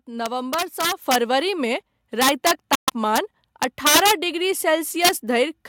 नवम्बरसँ फरवरी मे, रातिक तापमान अठारह डिग्री सेल्सियस धरि